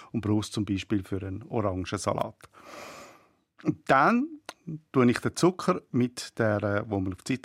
und brauche es zum Beispiel für einen Orangensalat. Und dann tue ich den Zucker mit der, äh, wo wir auf die Seite